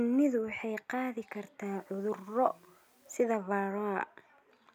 Shinnidu waxay qaadi kartaa cudurro sida Varroa.